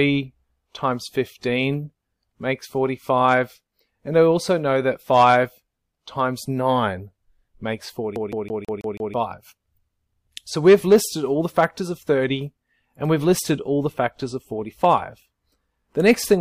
3 times 15 makes 45. And I also know that 5 times 9 makes 45. So we've listed all the factors of 30 and we've listed all the factors of 45. The next thing